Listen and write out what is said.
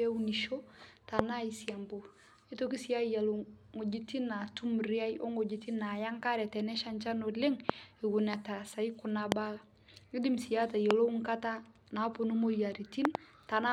eunisho tenaa aisiambu nitoki sii ayiau iwuejitin naatum riaai owuejitin naaya enkera tenesha enchan oleng' neponu etaasayu kuna baa nidim sii atayiolo nkata naaponu imoyiaritin tenaa